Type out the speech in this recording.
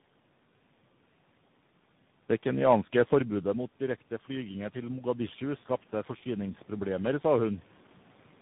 Det kenyanske forbudet mot direkte flyginger til Mogadishu skapte forsyningsproblemer, sa hun.